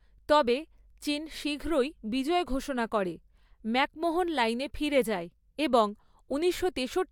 তবে, চীন শীঘ্রই বিজয় ঘোষণা করে, ম্যাকমোহন লাইনে ফিরে যায় এবং ঊনিশশো তেষট্টি